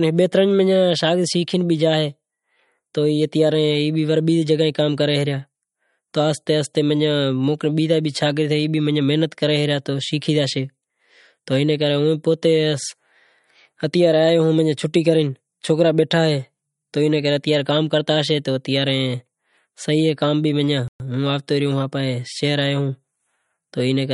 ترن چار سال شیکھے پسے کام کریو تو اتا رے ای بی زگا بھی کام کرے ریا تو آہستے آہستے بیزا شاگرد بھی محنت کریں ریا تو شیکھے زاشیں تو اینی کرے اتیا رے آیو شوٹی کرے سوکرا بیٹھا اہیں تو کام کرتا زاشیں تو صحیح